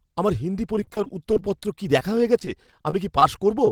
আমার হিন্দি পরীক্ষার উত্তরপত্র কি দেখা হয়ে গেছে? আমি কি পাশ করব?